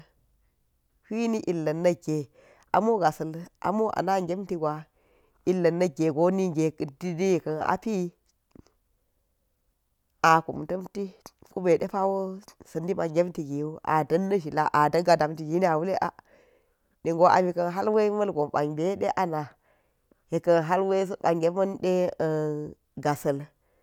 hwini illa̱n na̱kge amo gasal amo ana gem ti gwa ilan nak ge go ni ka̱n a pi, a kum tamti a kune pawo sa̱ nima gemti gi wu a dan na̱ zhalla a danga tamti gini ni go ami kan halwai malgon ɓa̱ ɓe de ana yekkan hal wai sa ba geman de gasa̱l